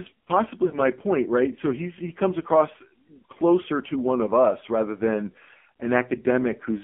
is possibly my point, right? So he's he comes across closer to one of us rather than an academic who's